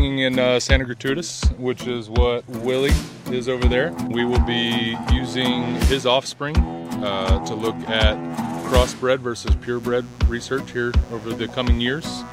in uh, Santa Gertrudis, which is what Willie is over there. We will be using his offspring uh, to look at crossbred versus purebred research here over the coming years.